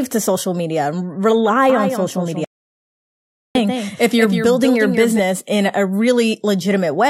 to social media, and rely on social media. thing. If you're building your business in a really legitimate